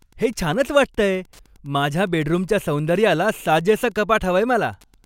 हे छानच वाटतंय! माझ्या बेडरूमच्या सौंदर्याला साजेसं कपाट हवंय मला.